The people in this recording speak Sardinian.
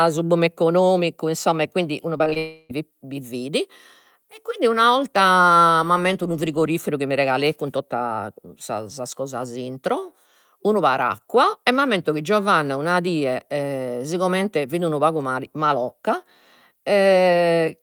su boom economicu insomma, e quindi unu pagu de fit bi fit, e quindi una 'olta m'ammento unu frigoriferu chi mi regaleit cun tottu sas cosas intro, unu paracqua, e m'ammento chi Giovanna una die sigomente fin unu pagu mal- malocca aberzeit